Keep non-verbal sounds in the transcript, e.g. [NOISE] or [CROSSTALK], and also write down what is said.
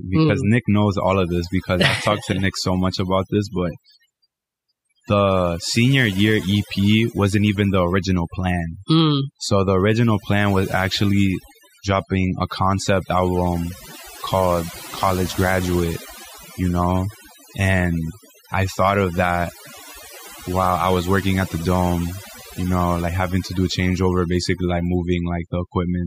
because mm. Nick knows all of this because I've talked to [LAUGHS] Nick so much about this, but the senior year EP wasn't even the original plan. Mm. So the original plan was actually dropping a concept album called College Graduate, you know? And I thought of that while I was working at the Dome, you know, like having to do a changeover, basically like moving like the equipment